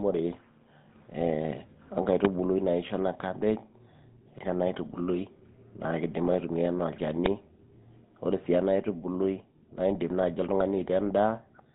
ee enkaitubului naji shona cabbage ore ena aitubului naa kidim aitumia enaa olchani ore sii ena aitubului naa indim oltung'ani aitaa endaa